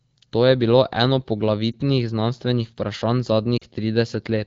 To je bilo eno poglavitnih znanstvenih vprašanj zadnjih trideset